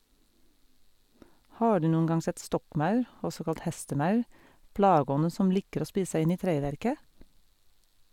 Har du noen gang sett stokkmaur , også kalt hestemaur, plageånden som liker å spise seg inn i treverket?